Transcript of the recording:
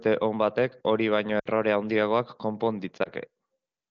on batek hori baino errore handiagoak konpon ditzake.